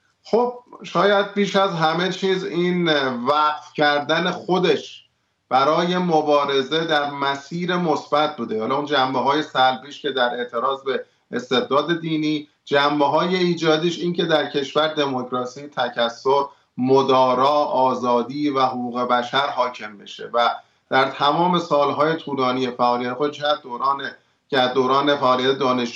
خب شاید بیش از همه چیز این وقف کردن خودش برای مبارزه در مسیر مثبت بوده حالا اون جنبه های سلبیش که در اعتراض به استبداد دینی جنبه های ایجادیش این که در کشور دموکراسی تکثر مدارا آزادی و حقوق بشر حاکم بشه و در تمام سالهای طولانی فعالیت خود چه دوران که دوران فعالیت دانشجویی